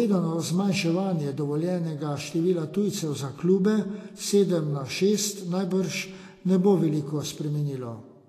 Napovedano zmanjšanje dovoljenega števila tujcev za klube s sedem na šest najbrž ne bo veliko spremenilo.